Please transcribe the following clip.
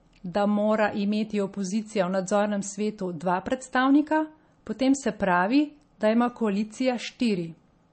da mora imeti opozicija v nadzornem svetu dva predstavnika, potem se pravi, da ima koalicija štiri.